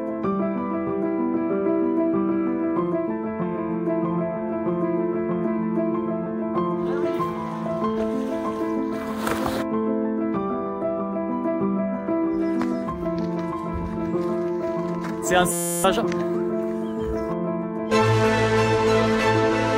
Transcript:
C'est un ce portage.